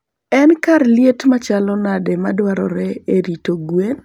En kar liet machalo nade madwarore e rito gwen?